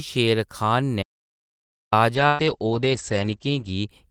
शेर खान नै राजा ते ओह्‌‌‌दे सैनिकें गी